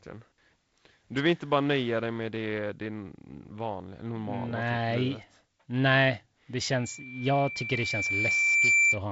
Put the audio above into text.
egentligen. Du vill inte bara nöja dig med det, din vanliga, normala? Nej. Typ, Nej. Det känns, jag tycker det känns läskigt att ha